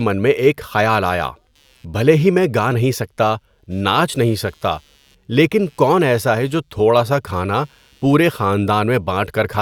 من میں ایک خیال آیا، بھلے ہی میں گا نہیں سکتا، ناچ نہیں سکتا لیکن کون ایسا ہے جو تھوڑا سا کھانا پورے خاندان میں بانٹ کر